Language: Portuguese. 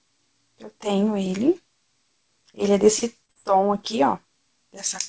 Eu tenho ele. Ele é desse tom aqui, ó, dessa